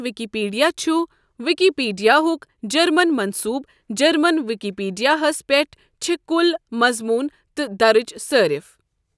Wikipedia چھُ وِکیٖپیٖڈیاہُک German مَنصوٗب جَرمَن وِکیٖپیٖڈیاہَس پؠٹھ چھِ کُل مَضموٗن تہٕ دَرٕج صٲرِف۔